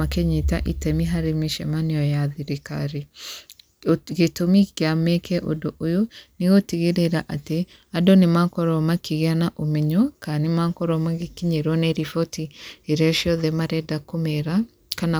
makĩnyita itemi harĩ mĩcemanio ya thirikari. Gĩtũmi kĩa meke ũndũ ũyũ nĩ gũtigĩrĩra atĩ, andũ nĩ makorwo makĩgĩa na ũmenyo kana nĩ makorwo magĩkinyĩrwo nĩ riboti iria ciothe marenda kũmera kana